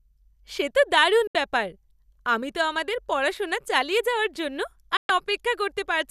সে তো দারুণ ব্যাপার! আমি তো আমাদের পড়াশোনা চালিয়ে যাওয়ার জন্য অপেক্ষা করতে পারছি